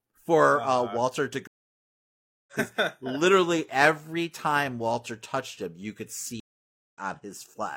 for uh, uh-huh. Walter to go because literally every time Walter touched him, you could see on his flesh.